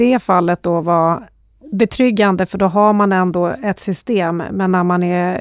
det fallet då vara betryggande, för då har man ändå ett system, men när man är